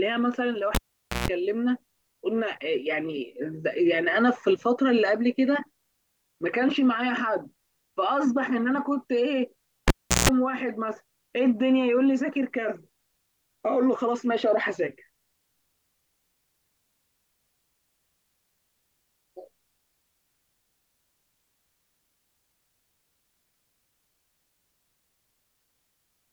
هي مثلا لو اتكلمنا قلنا إيه يعني يعني انا في الفتره اللي قبل كده ما كانش معايا حد فاصبح ان انا كنت ايه واحد مثلا ايه الدنيا يقول لي ذاكر كذا اقول له خلاص ماشي اروح اذاكر